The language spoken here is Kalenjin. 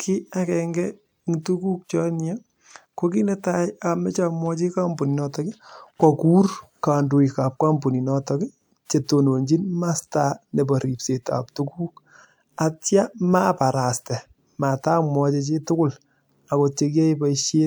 kiy agenge eng tuguk che atinye, ko kit netai amoche amwoi kampuninotok kogirur kandoikab kampuninoto chetononjin masta nebo ripsetab tuguk atya mabaraste. Matamwochi chitugul agot cheyoe boisiet